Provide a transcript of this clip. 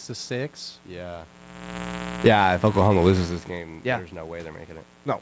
the six. Yeah. Yeah, if Oklahoma loses this game, Yeah. there's no way they're making it. No,